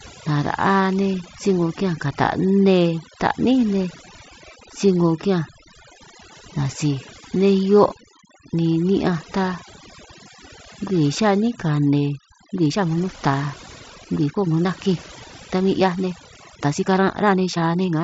Nara'a nej si 'ngo kiñanj kata' nne ta'ní nej si 'ngo kiñanj nasij nej hio', ni ni'ñanj ta ngwii xa 'nín kane ngwii xa 'ngo nuta, ngwii ko'o 'ngo nakinj ta min 'hiaj nej ta si karan' ruhua nej xa nej nga